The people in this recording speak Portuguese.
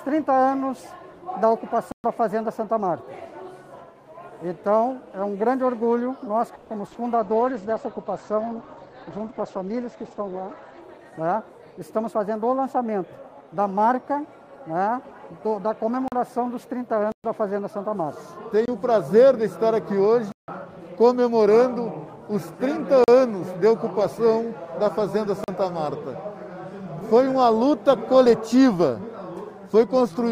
30 anos da ocupação da Fazenda Santa Marta. Então, é um grande orgulho, nós como os fundadores dessa ocupação, junto com as famílias que estão lá, né, estamos fazendo o lançamento da marca né, do, da comemoração dos 30 anos da Fazenda Santa Marta. Tenho o prazer de estar aqui hoje comemorando os 30 anos de ocupação da Fazenda Santa Marta. Foi uma luta coletiva, foi construído